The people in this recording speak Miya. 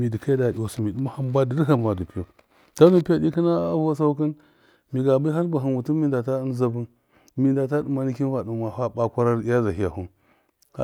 midɨ kai daɗɨ wasɨ mi dɨma dukkan hamba dɨ tanu mi piye dɨkɨna a vɔsaku kɨn miga baihar bahṫɨn wutɨ minda zabɨ mindata dɨma nikin fa dɨma fa ba kwanari iya zahi yafu,